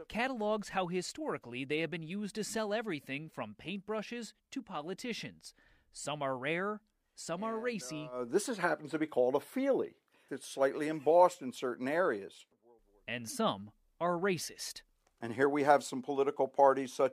catalogs how historically they have been used to sell everything from paintbrushes to politicians. Some are rare, some are racy. Uh, this is, happens to be called a feely. It's slightly embossed in certain areas. And some are racist. And here we have some political parties such